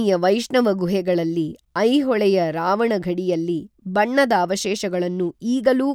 ವೈಷ್ಣವ ಗುಹೆಗಳಲ್ಲಿ, ಐಹೊಳೆಯ ರಾವಣಫಡಿಯಲ್ಲಿ ಬಣ್ಣದ ಅವಶೇಷಗಳನ್ನು ಈಗಲೂ